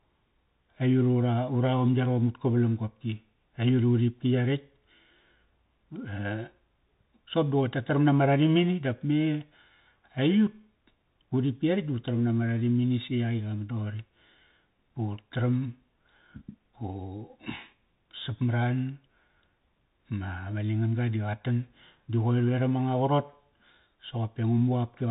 aiyut ura ura om yarom ut kavalam qopki. Aiyut i uripki yaretk ve, soqop da qoir ta taram nama rarimini dap me siut uripki yaretk di ut taram nama rarimini si yak i qa man doqori. Ut taram, u sap maran ma, ma lingan ga di qa tan di qoir veram anga qarot, soqop e ngumuqa qopki